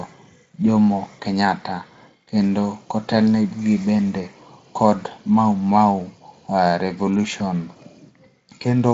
Jomo Kenyatta kendo kotelnegi bende kod Mau Mau revolution. Kendo